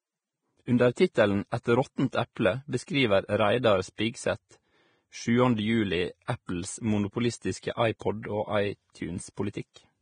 Under tittelen "Et råttent eple" beskriver Reidar Spigseth 7. juli Apples monopolistiske iPod- og iTunes-politikk.